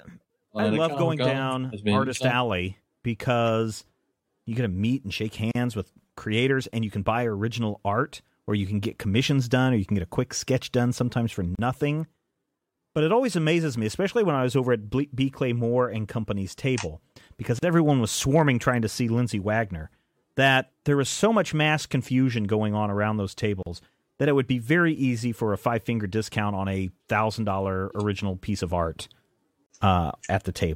I love going down Artist Alley because you get to meet and shake hands with creators and you can buy original art or you can get commissions done or you can get a quick sketch done sometimes for nothing. But it always amazes me, especially when I was over at B. Clay Moore and Company's table, because everyone was swarming trying to see Lindsay Wagner, that there was so much mass confusion going on around those tables that it would be very easy for a five finger discount on a $1,000 original piece of art uh, at the table.